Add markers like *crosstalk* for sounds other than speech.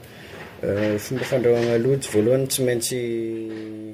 *hesitation* Fomba fandrahoana lojy voalohany, tsy maintsy